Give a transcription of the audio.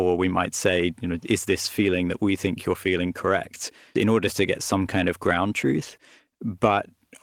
Or we might say, you know, is this feeling that we think you're feeling correct? In order to get some kind of ground truth. But